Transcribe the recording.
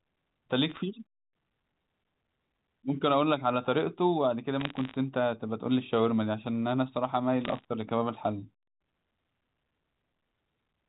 انت ليك فيه ممكن اقول لك على طريقته وبعد كده ممكن ت- انت تبقى تقول لي الشاورما دي عشان انا الصراحه مايل اكتر لكباب الحل